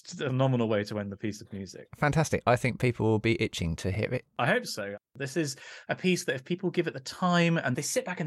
a nominal way to end the piece of music fantastic i think people will be itching to hear it i hope so this is a piece that if people give it the time and they sit back and